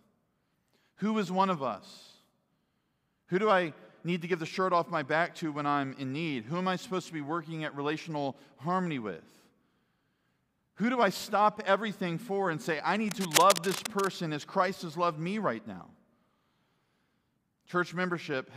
Who is one of us? Who do I need to give the shirt off my back to when I'm in need? Who am I supposed to be working at relational harmony with? Who do I stop everything for and say, I need to love this person as Christ has loved me right now? Church membership